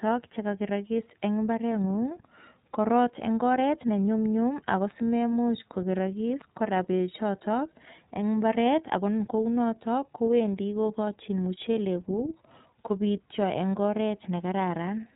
chekakerokis en mbareng'ung korot ne ngoret ne nyumnyum. Ago si meimuch kokerokis kora beechoto en mbaret ago kounoto kowendi kogochin muchelekuk kobityo en ngoret ne kararan.